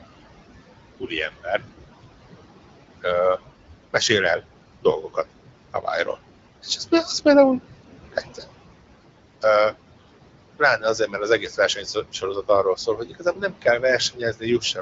úriember ö, mesél el dolgokat Hawaii-ról. És az, az például tetszett. Ö, pláne azért, mert az egész versenysorozat arról szól, hogy igazából nem kell versenyezni, juss el